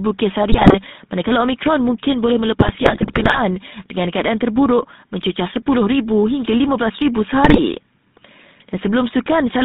kes harian, manakala Omicron mungkin boleh melepasi angka berkenaan dengan keadaan terburuk mencecah 10,000 hingga 15,000 sehari dan sebelum sukan